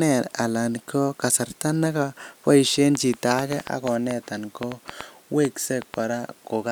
ine alan ko kasarta ne koboishen chito age ak konetan kowekse kora